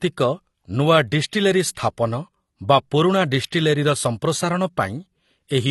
ନୂଆ ଡିଷ୍ଟିଲେରୀ ସ୍ଥାପନ ବା ପୁରୁଣା ଡିଷ୍ଟିଲେରୀର ସଂପ୍ରସାରଣ ପାଇଁ ଏହି